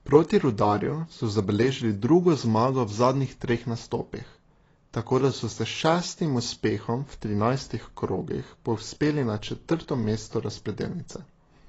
Proti Rudarju so zabeležili drugo zmago v zadnjih treh nastopih, tako da so se s šestim uspehom v trinajstih krogih povzpeli na četrto mesto razpredelnice.